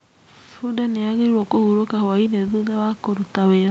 Bunda nĩ yagĩrĩirwo kũhurũka hwaĩinĩ thutha wa kũrũta wĩra